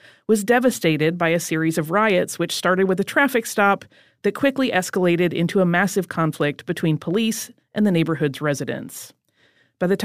was devastated by a series of riots, which started with a traffic stop that quickly escalated into a massive conflict between police and the neighborhood's residents. By the